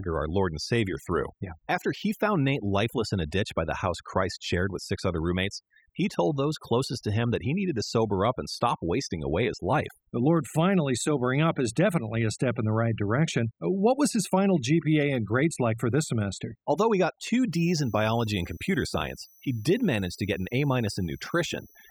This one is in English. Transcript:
our Lord and Savior threw. Yeah. After he found Nate lifeless in a ditch by the house Christ shared with six other roommates, he told those closest to him that he needed to sober up and stop wasting away his life. The Lord finally sobering up is definitely a step in the right direction. Uh, what was his final GPA and grades like for this semester? Although he got two D's in biology and computer science, he did manage to get an A minus in nutrition